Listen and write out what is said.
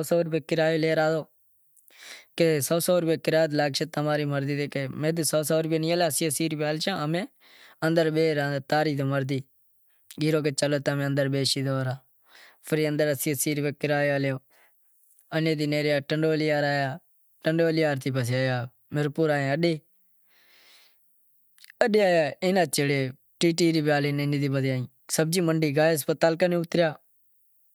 ہوارے ہلو باغ ماہ ایئاں تھے گیا امیں مالٹا نی باغ میں تو کہے ہوے تمارو کام سے گڈ کاڈہاں رو، ایئں تقریبن بارہے بجے روٹلو آویو، روٹلو کھئی پی ورے ایئں کام اسٹارٹ تھیو ،گڈ کاڈھے لاشی ہوے پانڑی لگائو، تو وڑے کوڈاڑ ہالیا، وری نالا کھولیا، نالا کھولے وڑی پانڑی ہالیو، رات نیں تیم میں شوٹی کرے بدہا